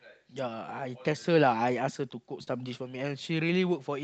ya I test her lah I ask her cook some dish for me and she really work for